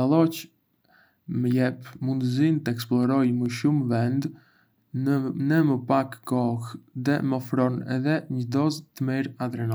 pedalosh më jep mundësinë të eksploroj më shumë vende në më pak kohë dhe më ofron edhé një dozë të mirë